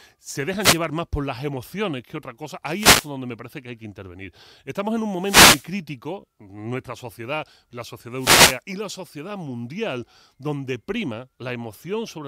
se dejan llevar más por las emociones que otra cosa, ahí es donde me parece que hay que intervenir. Estamos en un momento muy crítico, nuestra sociedad, la sociedad europea y la sociedad mundial, donde prima la emoción sobre